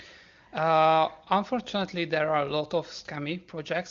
Uh, unfortunately, there are a lot of scammy projects